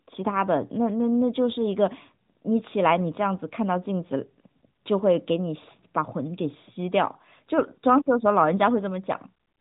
其他的，那那那就是一个你起来你这样子看到镜子，就会给你吸把魂给吸掉。就装修的时候老人家会这么讲，